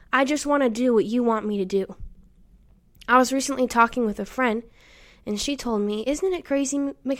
I just want to do what you want me to do. I was recently talking with a friend and she told me, "Isn't it crazy,